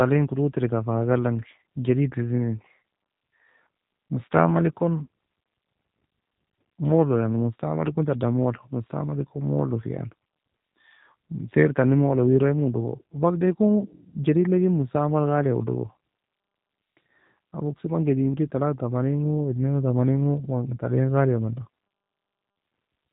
elkin kodoe fa اقل angi مستعمل ekon mole yani مستعمل ekon tadan mole مستعمل ekon molo fe yani سعر tani mola wera emo odogo. Bagid waeko جديد lekin مستعمل غالي ya uodo go بوكسي man gediemri تلاتة وتمانين go اتنين وتمانين go غالي ya uodo go